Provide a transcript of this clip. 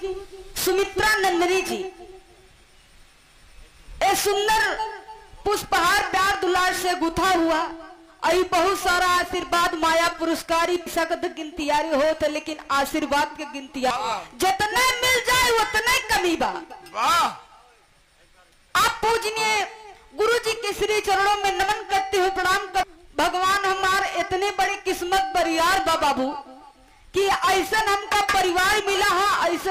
सुमित्रा नंदनी जी ए सुंदर पुष्पहार प्यार दुलार से गुथा हुआ अभी बहुत सारा आशीर्वाद माया पुरस्कारी पैसा का तो गिनतियारी होत लेकिन आशीर्वाद के गिनतियारी जितने मिल जाए उतने कमी बा आप पूजनीय गुरु जी के श्री चरणों में नमन करती हूँ प्रणाम भगवान हमारे इतने बड़ी किस्मत परिवार बाबू कि ऐसा हमका परिवार मिला है हाँ, ऐसा